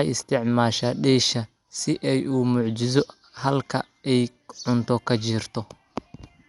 isticmaashaa "dheesha" si ay u muujiso halka ay cunto ka jirto.